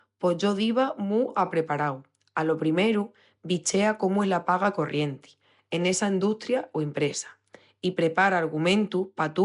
pos yo diva mu apreparau. Alo primeru bichea comu es la paga corrienti en essa endustria o impresa. I prepara argumentus pa